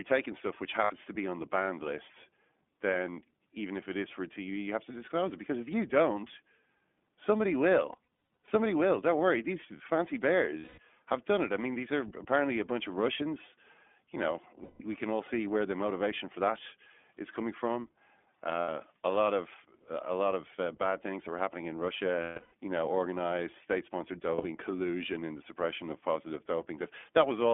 you're taking stuff which happens to be on the banned list, then even if it is for a TUE, you have to disclose it because if you don't, somebody will. Somebody will. Don't worry. These fancy bears have done it. I mean, these are apparently a bunch of Russians. You know, we, we can all see where the motivation for that is coming from. Uh, a lot of uh, a lot of uh, bad things that were happening in Russia, you know, organized state sponsored doping, collusion in the suppression of positive doping tests. That was